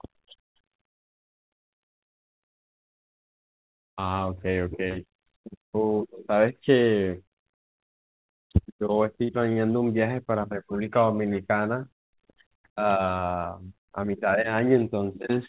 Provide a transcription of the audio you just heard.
Ah, ok, ok. Tú sabes que yo estoy planeando un viaje para República Dominicana a, a mitad de año, entonces